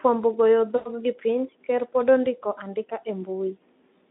jofwambo goyo dhog gi piny, ker pod ondiko andika e mbui.